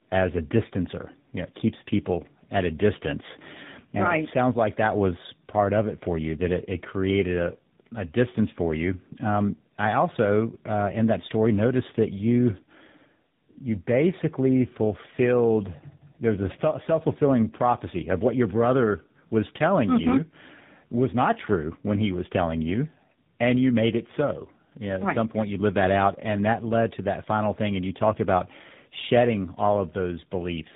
as a distancer. You know, it keeps people at a distance. And right. it sounds like that was part of it for you, that it, it created a, a distance for you. Um, I also, uh, in that story, noticed that you you basically fulfilled there's a self fulfilling prophecy of what your brother was telling mm-hmm. you was not true when he was telling you, and you made it so. You know, right. At some point, you lived that out, and that led to that final thing. And you talked about shedding all of those beliefs